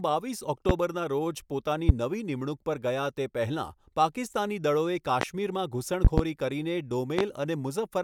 બાવીસ ઓક્ટોબરના રોજ પોતાની નવી નિમણૂક પર ગયા તે પહેલાં, પાકિસ્તાની દળોએ કાશ્મીરમાં ઘુસણખોરી કરીને ડોમેલ અને